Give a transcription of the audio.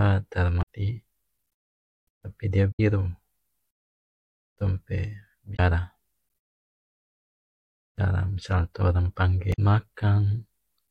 tara mangarti tapi dia tiru tong pe bicara torang pangge makang